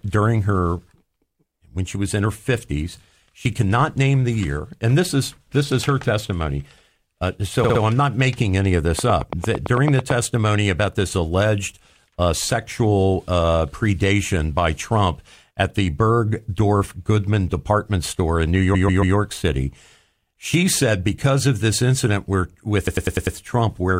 during her, when she was in her 50s, she cannot name the year, and this is this is her testimony. Uh, so I'm not making any of this up. That during the testimony about this alleged uh, sexual uh, predation by Trump at the Bergdorf Goodman department store in New York City, she said because of this incident where, with Trump, where